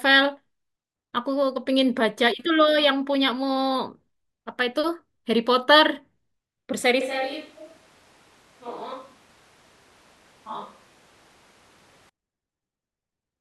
novel. Aku kepingin baca itu loh yang punyamu apa itu Harry Potter berseri-seri itu. Oh, oh,